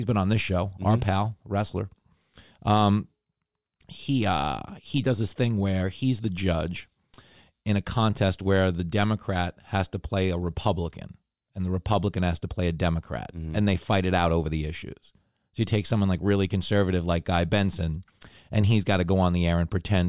been on this show, mm-hmm. our pal wrestler. Um, he uh, he does this thing where he's the judge in a contest where the Democrat has to play a Republican and the Republican has to play a Democrat, mm-hmm. and they fight it out over the issues. So you take someone like really conservative, like Guy Benson, and he's got to go on the air and pretend